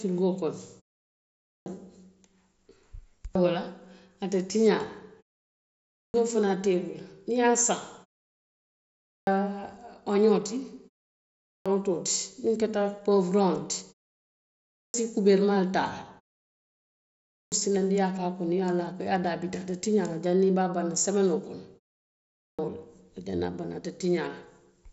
firikoo kono noo la, a te tiñaa la, firikoo fanaŋ te i bulu, niŋ i ye saŋ, oñoŋo ti, karootoo ti, miŋ keta poworoŋo ti, sii kubeeremaa le taa la, i sinanndi, i ye a ke a kono, i ye a laa a kaŋ, i ye daa biti a te tiñaa la janniŋ i be banna semenoo kono le to, fo janniŋ a be banna, a te tiñaa la.